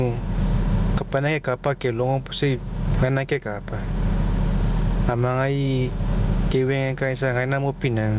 kapaina akekapa isa akelogo puo gaina kekapa, amagai keuegekae isa gaina mo pinauga